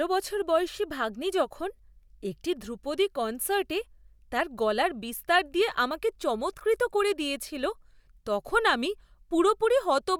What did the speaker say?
বছর বয়সী ভাগ্নি যখন একটি ধ্রুপদী কনসার্টে তার গলার বিস্তার দিয়ে আমাকে চমৎকৃত করে দিয়েছিল তখন আমি পুরোপুরি হতবাক